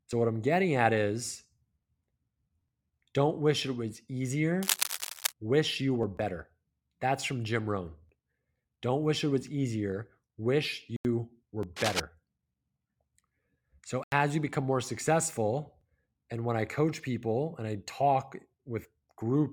So what I'm getting at is don't wish it was easier, wish you were better. That's from Jim Rohn. Don't wish it was easier, wish you were better. So, as you become more successful, and when I coach people and I talk with groups,